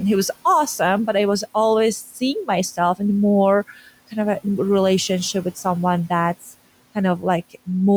he was awesome but i was always seeing myself in more kind of a relationship with someone that's kind of like more